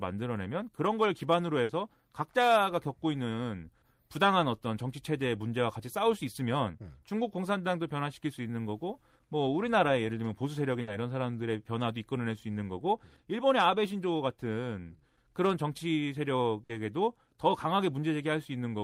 만들어내면 그런 걸 기반으로 해서 각자가 겪고 있는 부당한 어떤 정치 체제의 문제와 같이 싸울 수 있으면 음. 중국 공산당도 변화시킬 수 있는 거고 뭐 우리나라의 예를 들면 보수 세력이나 이런 사람들의 변화도 이끌어낼 수 있는 거고 일본의 아베 신조 같은 그런 정치 세력에게도 더 강하게 문제 제기할 수 있는